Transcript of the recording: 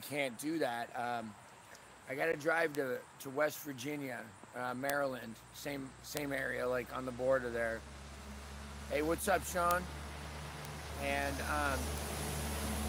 can't do that. Um, I got to drive to to West Virginia, uh, Maryland, same same area, like on the border there. Hey, what's up, Sean? And um,